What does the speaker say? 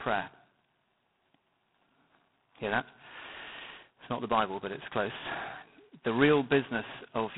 prayer. Hear that? It's not the Bible, but it's close. The real business of